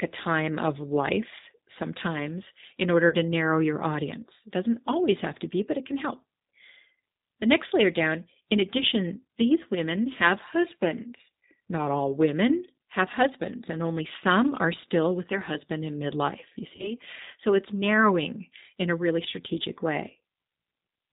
a time of life sometimes in order to narrow your audience. It doesn't always have to be, but it can help. The next layer down, in addition, these women have husbands. Not all women have husbands, and only some are still with their husband in midlife, you see? So it's narrowing in a really strategic way.